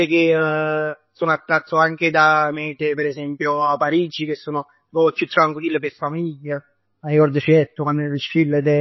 che so attratto anche da mete, per esempio Parigi che sono nu poc chiù tranquille, p' 'e famiglie. 'Na vot c' jett quann er piccirill con la